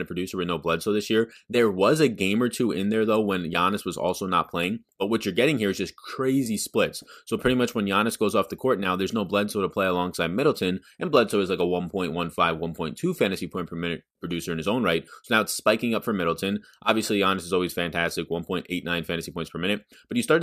producer with no blood. So this year. There was a game or two in there, though, when Giannis was also not playing. But what you're getting here is just crazy splits. So pretty much when Giannis Giannis goes off the court now, there's no Bledsoe to play alongside Middleton, and Bledsoe is like a 1.15, 1.2 fantasy point per minute producer in his own right. So now it's spiking up for Middleton. Obviously, Giannis is always fantastic, 1.89 fantasy points per minute, but you start